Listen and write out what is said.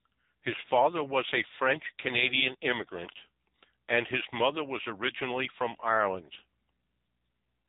His father was a French-Canadian immigrant, and his mother was originally from Ireland.